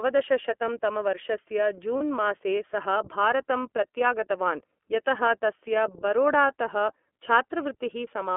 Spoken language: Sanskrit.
नवदशशतं तमवर्षस्य जून् मासे सः भारतं प्रत्यागतवान्, यतः तस्य बरोडातः छात्रवृत्तिः